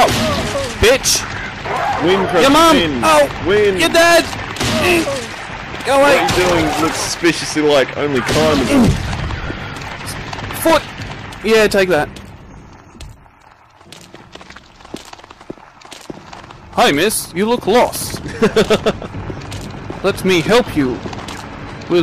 bitch. Win, Your mum. Oh, win. Your dad. Go away. What you're doing looks suspiciously like only kind of foot! Yeah, take that. Hi, miss. You look lost. Let me help you with